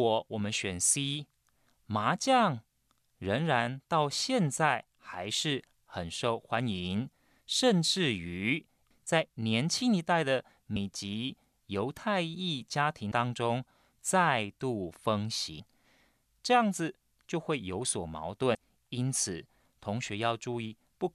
果我们选 C，麻将仍然到现在还是很受欢迎，甚至于在年轻一代的美籍犹太裔家庭当中再度风行，这样子就会有所矛盾。因此，同学要注意，不